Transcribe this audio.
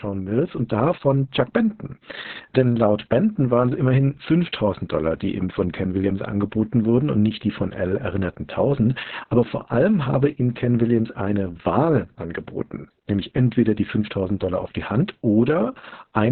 Sean Mills und da von Chuck Benton. Denn laut Benton waren es immerhin 5000 Dollar, die ihm von Ken Williams angeboten wurden und nicht die von L erinnerten 1000. Aber vor allem habe ihm Ken Williams eine Wahl angeboten. Nämlich entweder die 5000 Dollar auf die Hand oder ein